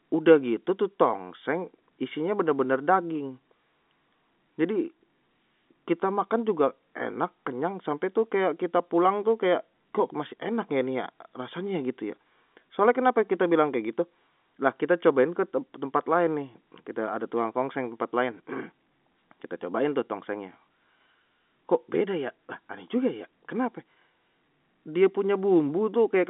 Udah gitu tuh tongseng isinye benar benar daging, jadi kita makan juga enak kenyang sampai tuh kayak kita pulang tuh kayak kok masih enak ya ini ya rasanya gitu ya. Soalnya kenape kita bilang kayak gitu nah kita cobain ke tempat laen nih, kita ada tukang tongseng tempat lain kita cobain tu tongsengnya kok beda ya nah aneh juga ya kenape, dia punya bumbu tuh kayak